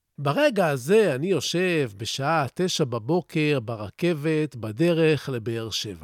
ברגע הזה אני יושב בשעה תשע בבוקר ברכבת בדרך לבאר שבע.